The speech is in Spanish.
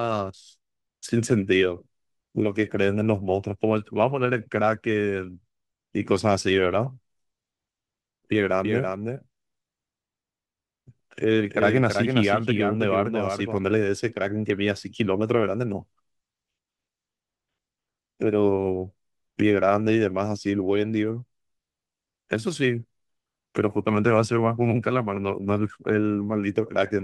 más sin sentido, lo que creen en los monstruos. Como el- vamos a poner el Kraken y cosas así, ¿verdad? Pie grande. El Kraken así gigante que hunde barcos, así, ponerle ese Kraken que mide así kilómetros de grande, no. Pero pie grande y demás, así, el buen dios. Eso sí, pero justamente va a ser más como un calamar, no, no el, el maldito Kraken